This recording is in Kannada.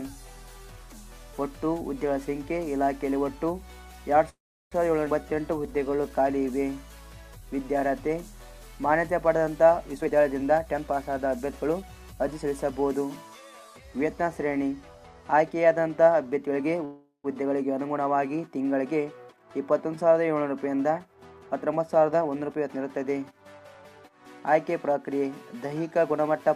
ಒಟ್ಟು ಹುದ್ದೆಗಳ ಸಂಖ್ಯೆ ಇಲಾಖೆಯಲ್ಲಿ ಒಟ್ಟು ಎರಡು ಸಾವಿರದ ಏಳ್ನೂರ ಎಂಬತ್ತೆಂಟು ಹುದ್ದೆಗಳು ಖಾಲಿ ಇವೆ ವಿದ್ಯಾರ್ಹತೆ ಮಾನ್ಯತೆ ಪಡೆದಂಥ ವಿಶ್ವವಿದ್ಯಾಲಯದಿಂದ ಟೆನ್ ಪಾಸಾದ ಅಭ್ಯರ್ಥಿಗಳು ಅರ್ಜಿ ಸಲ್ಲಿಸಬಹುದು ವೇತನ ಶ್ರೇಣಿ ಆಯ್ಕೆಯಾದಂಥ ಅಭ್ಯರ್ಥಿಗಳಿಗೆ ಹುದ್ದೆಗಳಿಗೆ ಅನುಗುಣವಾಗಿ ತಿಂಗಳಿಗೆ ಇಪ್ಪತ್ತೊಂದು ಸಾವಿರದ ಏಳ್ನೂರು ರೂಪಾಯಿಂದ ಹತ್ತೊಂಬತ್ತು ಸಾವಿರದ ಒಂದು ರೂಪಾಯಿ ಇರುತ್ತದೆ ಆಯ್ಕೆ ಪ್ರಕ್ರಿಯೆ ದೈಹಿಕ ಗುಣಮಟ್ಟ